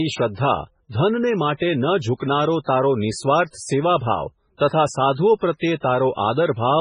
શ્રદ્ધા, ધનને માટે ન ઝૂકનારો તારો નિઃ સ્વાર્થ સેવા ભાવ, તથા સાધુઓ પ્રત્યે તારો આદર ભાવ,